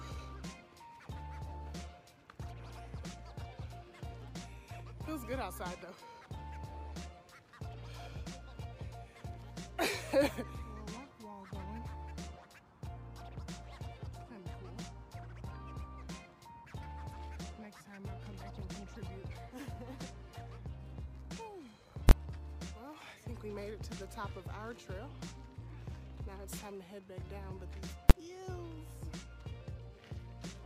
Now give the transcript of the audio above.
feels good outside though. Next time I'll come back and contribute. well, I think we made it to the top of our trail. Now it's time to head back down, but these views.